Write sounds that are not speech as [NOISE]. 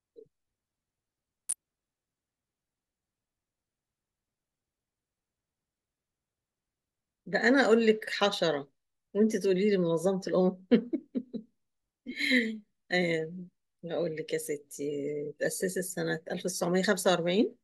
ده انا اقول لك حشرة وانت تقولي لي منظمة الامم [LAUGHS] آه، اقول لك يا ستي تأسست سنة 1945